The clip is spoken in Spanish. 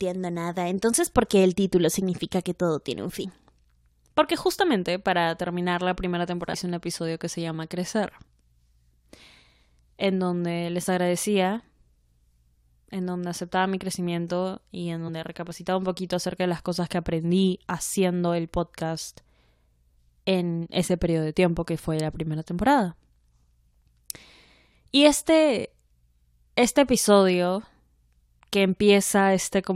entiendo nada. Entonces, ¿por qué el título significa que todo tiene un fin? Porque justamente para terminar la primera temporada hice un episodio que se llama Crecer. En donde les agradecía en donde aceptaba mi crecimiento y en donde recapacitaba un poquito acerca de las cosas que aprendí haciendo el podcast en ese periodo de tiempo que fue la primera temporada. Y este, este episodio que empieza este